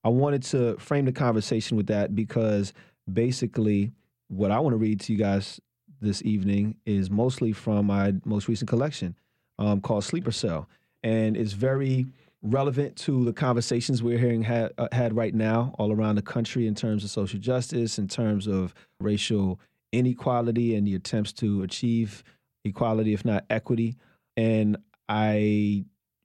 I wanted to frame the conversation with that because basically what I want to read to you guys this evening is mostly from my most recent collection um, called Sleeper Cell. And it's very relevant to the conversations we're hearing ha- uh, had right now all around the country in terms of social justice, in terms of racial inequality, and the attempts to achieve equality, if not equity. And I